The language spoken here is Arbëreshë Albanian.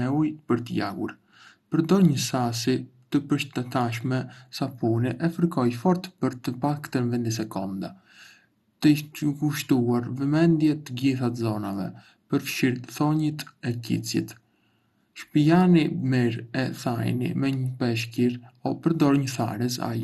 me ujë për t'i lagur. Përdor një sasi të përshtatshme sapuni e fërkoji fort për të paktën dizet sekonda, të i kushtuar vëmendje të gjitha zonave, përfshirë thonjtë e kyçet. Shpëlajini mirë e thajini me një peshqir, o përdor një tharëse